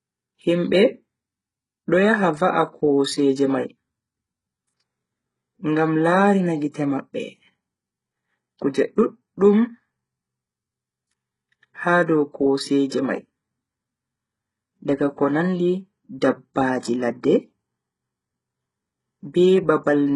Himbe do yaha va'a koseje mai ngam larina gite mabbe kujeji duddum ha dow koseje mai daga ko nandi dabbaji ladde, be babal